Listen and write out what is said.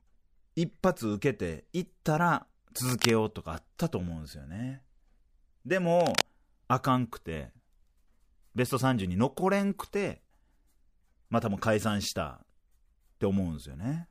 一発受けていったら続けようとかあったと思うんですよね。でも、あかんくて、ベスト30に残れんくて、またも解散したって思うんですよね。